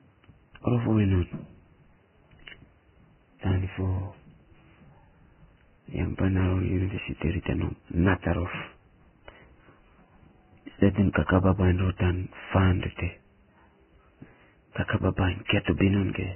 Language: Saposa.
rof ovei non tan fo yang pla naa ror univesiti ri te nom nat a rof. Ri nating kakaa babainy ror tan fan, ri te kakaa babainy fo kia ta binun ge